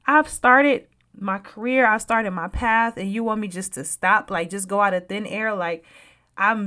I've started my career, I started my path, and you want me just to stop, like just go out of thin air. Like I'm